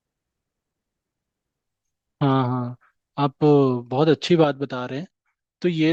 हाँ हाँ आप बहुत अच्छी बात बता रहे हैं तो ये